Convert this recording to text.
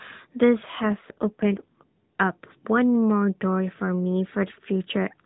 this has opened up one more door for me for future